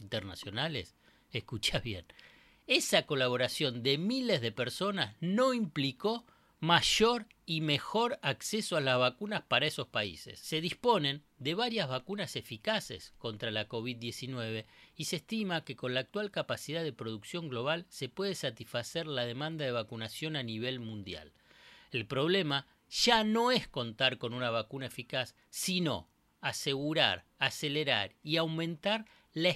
internacionales, escucha bien, esa colaboración de miles de personas no implicó mayor y mejor acceso a las vacunas para esos países. Se disponen de varias vacunas eficaces contra la COVID-19 y se estima que con la actual capacidad de producción global se puede satisfacer la demanda de vacunación a nivel mundial. El problema ya no es contar con una vacuna eficaz, sino asegurar, acelerar y aumentar la